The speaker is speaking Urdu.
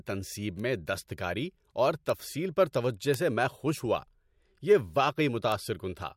تنصیب میں دستکاری اور تفصیل پر توجہ سے میں خوش ہوا۔ یہ واقعی متاثر کن تھا۔